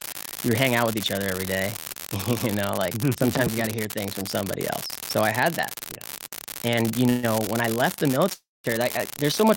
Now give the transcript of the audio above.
you hang out with each other every day you know, like sometimes you got to hear things from somebody else. So I had that. Yeah. And, you know, when I left the military, like I, there's so much